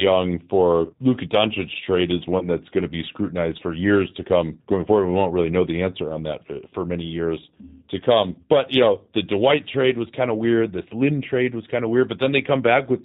Young for Luka Doncic trade is one that's going to be scrutinized for years to come going forward. We won't really know the answer on that for many years to come. But, you know, the Dwight trade was kind of weird. This Lin trade was kind of weird. But then they come back with